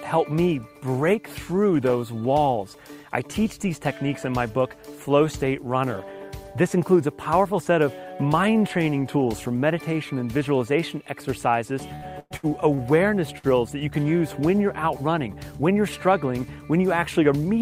have helped me break through those walls. I teach these techniques in my book, Flow State Runner. This includes a powerful set of mind training tools from meditation and visualization exercises to awareness drills that you can use when you're out running, when you're struggling, when you actually are meeting